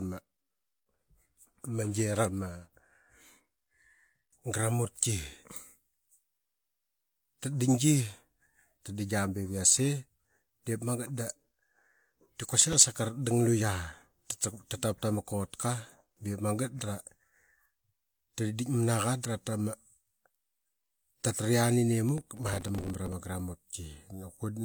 gi qera ma gramutki ra dangi. Tadangia bai ip yase diip magat da quasik i saka ra dang luya. Dap tatap tama kotka diip magat dara dikdik mana qa da ra taraqianinemuk ba ma damga Manama gramutki ip naninquka